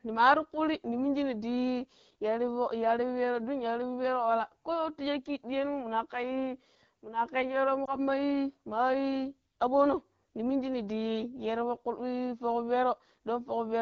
nima waruko kuri niminji nin diyi yare fock yare pipero dun yare pipero walla ko ta shaki ɗiyan mu mana kayi muna ƙa sheromu kamai maii abono niminji nin diyi shero fock ii fock pipero dun fock pipero